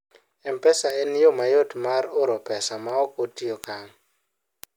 mpesa en yo mayot mar oro pesa maok otiyo kank